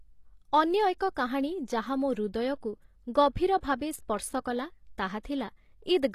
ଅନ୍ୟ ଏକ କାହାଣୀ ଯାହା ମୋ' ହୃଦୟକୁ ଗଭୀର ଭାବେ ସ୍ପର୍ଶ କଲା ତାହା ଥିଲା; 'ଈଦ୍ଗାହ୍‌'